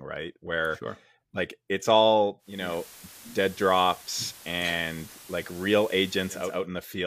right? Where sure. like it's all you know dead drops and like real agents out in the